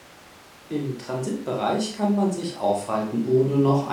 Im Transitbereich kann man sich aufhalten, ohne noch